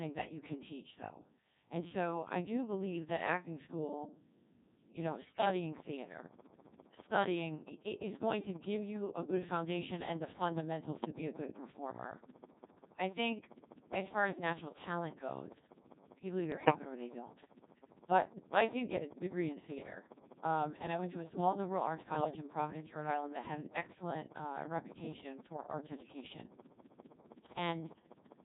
that you can teach, though. And so I do believe that acting school, you know, studying theater, studying is going to give you a good foundation and the fundamentals to be a good performer. I think as far as natural talent goes, people either have it or they don't. But I did get a degree in theater. Um, and I went to a small liberal arts college in Providence, Rhode Island, that had an excellent uh, reputation for arts education. And